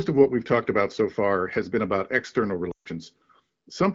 of what we've talked about so far has been about external relations something